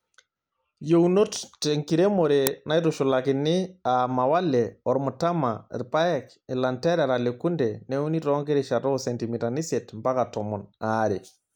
Yieunot tenkiremore naitushulakini aa mawale, ormtama, rpaek, ilanterera le kunde neuni too nkirishat oo sentimitani isiet mpaka tomon aare.